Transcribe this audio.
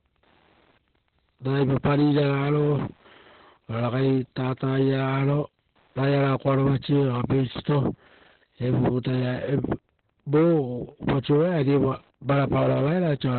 ragai papari irararo, ora ragai tata irararo, ragai arakoaro vase o apeisito. Evo vuta ia, vo, upoa sovaraia ari evoa